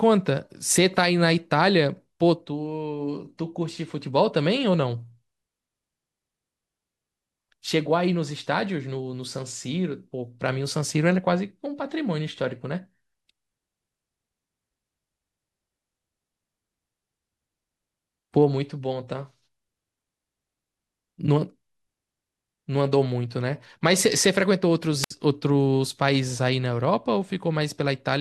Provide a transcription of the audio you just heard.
conta, você tá aí na Itália, pô, tu, tu curte futebol também ou não? Chegou aí nos estádios, no, no San Siro, pô, pra mim o San Siro era quase um patrimônio histórico, né? Pô, muito bom, tá? Não, não andou muito, né? Mas você frequentou outros, outros países aí na Europa ou ficou mais pela Itália